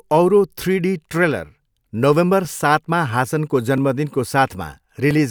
औरो three D trailer November सातमा हासनको जन्मदिनको साथमा रिलिज